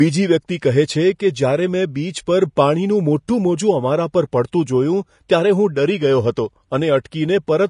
બીજી વ્યક્તિ કહે છે કે, જ્યારે મેં બીચ પર પાણીનું મોટું મોજું અમારા પર પડતું જોયું, ત્યારે હું ડરી ગયો હતો અને અટકીને પરત